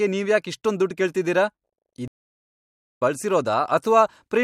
ನೀವ್ಯಾಕ್ ಇಷ್ಟೊಂದ್ ದುಡ್ಡ್ ಕೇಳ್ತಿದೀರ? ಬಳ್ಸಿರೋದಾ ಅಥ್ವಾ